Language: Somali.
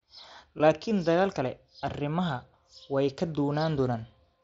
Laakiin dagaal kale arrimuhu way ka duwanaan doonaan."